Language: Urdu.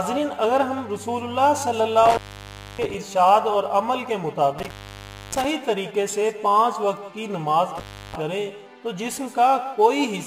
ناظرین اگر ہم رسول اللہ صلی اللہ ارشاد اور عمل کے مطابق صحیح طریقے سے پانچ وقت کی نماز کریں تو جسم کا کوئی